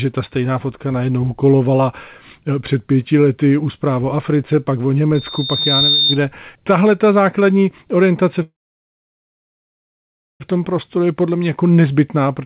že ta stejná fotka najednou kolovala eh, před pěti lety u zprávo Africe, pak o Německu, pak já nevím kde. Tahle ta základní orientace v tom prostoru je podle mě jako nezbytná,